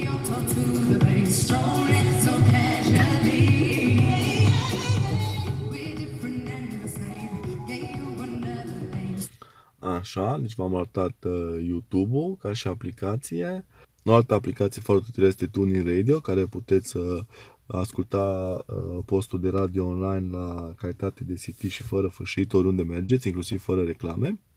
Așa, deci v-am arătat uh, YouTube-ul ca și aplicație. O altă aplicație foarte utilă este Tuning Radio, care puteți să uh, asculta uh, postul de radio online la calitate de CT și fără fâșit oriunde mergeți, inclusiv fără reclame.